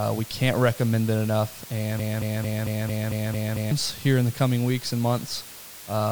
Uh, we can't recommend it enough. And times here in the coming weeks and months. Uh,